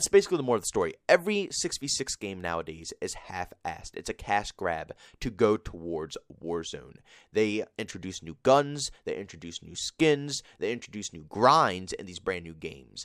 basically the moral of the story. Every 6v6 game nowadays is half-assed. It's a cash grab to go towards Warzone. They introduce new guns, they introduce new skins, they introduce new grinds in these brand new games.